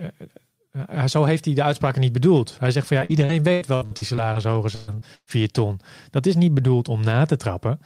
uh, zo heeft hij de uitspraken niet bedoeld. Hij zegt van ja, iedereen weet wel dat die salaris hoger is dan 4 ton. Dat is niet bedoeld om na te trappen.